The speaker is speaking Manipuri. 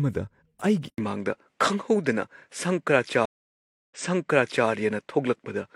ꯑꯃꯗ ꯑꯩꯒꯤ ꯏꯃꯥꯡꯗ ꯈꯪꯍꯧꯗꯅ ꯁꯪꯀꯔꯥꯆꯥꯔꯌꯥꯅ ꯊꯣꯛꯂꯛꯄꯗ